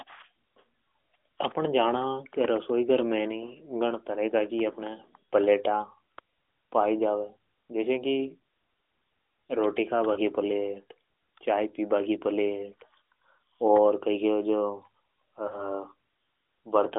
﻿अपन जाना की अपना रसोई घर में घणा तरीका की पलेटा पाई जावे जस्या की रोटी खाबा की प्लेट चाय पी बा की पलेट और कई कहवे जो बर्तन